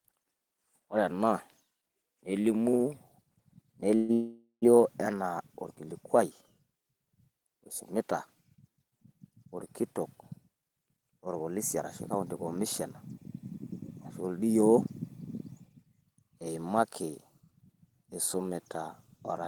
Ore ena nelimu, nelio enaa orkilikuai oisumita olkitok loo lpolisi arashu county commisioner arshu ol D.O eimaki. Eisumita o